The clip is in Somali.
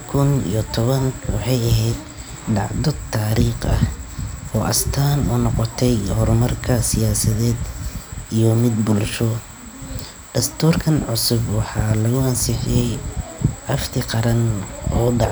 kun iyo toban waxay ahayd dhacdo taariikhi ah oo astaan u noqotay horumar siyaasadeed iyo mid bulsho. Dastuurkan cusub waxaa lagu ansixiyay afti qaran oo